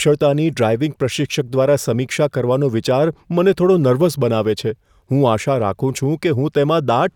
કુશળતાની ડ્રાઇવિંગ પ્રશિક્ષક દ્વારા સમીક્ષા કરવાનો વિચાર મને થોડો નર્વસ બનાવે છે. હું આશા રાખું છું કે હું તેમાં દાટ